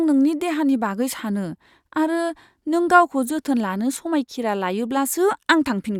नोंनि देहानि बागै सानो आरो नों गावखौ जोथोन लानो समायखिरा लायोब्लासो आं थांफिनगोन।